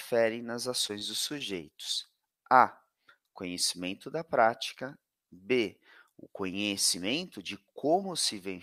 interferem nas ações dos sujeitos: a conhecimento da prática. B, o conhecimento de como se